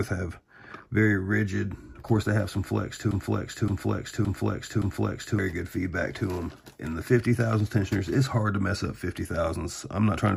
have very rigid. Of course, they have some flex to very good feedback to them. in the fifty thousand tensioners, it's hard to mess up fifty I'm not trying to